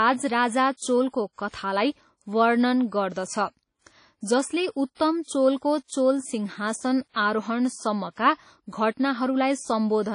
राजराजा चोलको कथालाई वर्णन गर्दछ, जसले उत्तम चोलको चोल सिंहासन आरोहणसम्मका घटनाहरूलाई सम्बोधन